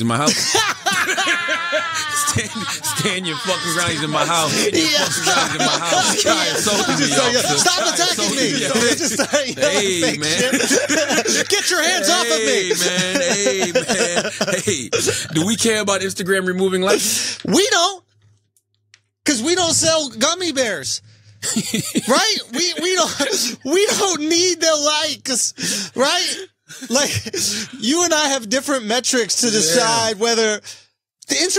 in my house. stand, stand your fucking ground. He's in my house. Yeah. This guy, this guy assaulted me. stop attacking me. yeah, just yelling, hey, man. Get your hands hey, off of me. man. Hey, man. Hey. Do we care about Instagram removing likes? We don't. Because we don't sell gummy bears right? We we don't we don't need the likes, right? Like you and I have different metrics to decide yeah. whether the Instagram